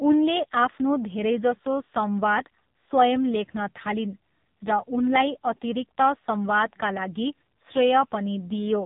उनले आफ्नो धेरैजसो संवाद स्वयं लेख्न थालिन् र उनलाई अतिरिक्त संवादका लागि श्रेय पनि दिइयो।